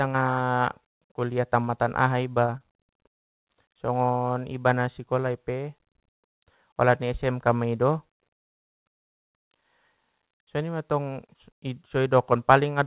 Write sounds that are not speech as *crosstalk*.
sanga kuliah tammatan aha iba, song *hesitation* on iba na sikolai pe, olat ni smk meido, songoni mattong so idokon paling